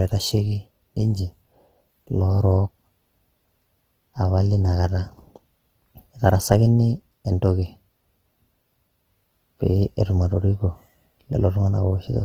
oloitasheki ninche iloorok, apa lina kata. Itarasakini entoki, pee etum atoriko lelo tung'anak ooshito